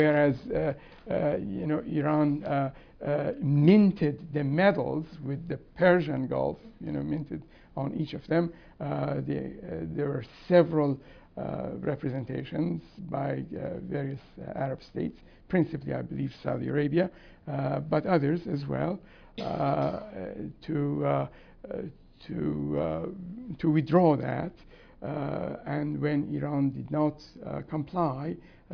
whereas, you know, Iran uh, minted the medals with the Persian Gulf, you know, minted on each of them. Uh, the, uh, there were several uh, representations by uh, various uh, Arab states, principally, I believe, Saudi Arabia, but others as well, to, to, to withdraw that. and when Iran did not comply,